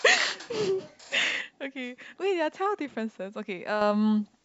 okay wait there are twelve differences okay um